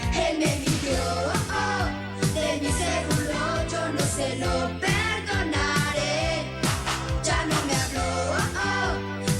Penelope.